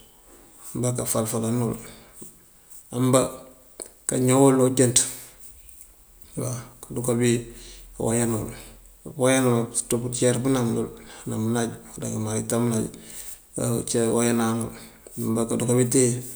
ambá këfál fálal uwul. Ambá këñawël ojënţ duká bí wáyan wël. Këwáyan wël këceer pënam dël ná mëlaj, mëmaritam mëlaj kawáyanan uwul. Ambá kundee bíiten